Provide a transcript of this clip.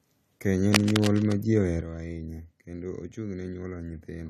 keny en nyuol ma ji ohero ahinya kendo ochung’ne nyuolo nyithindo.